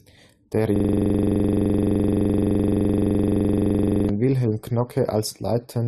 Der in einen Wilhelm Knoke als leitenden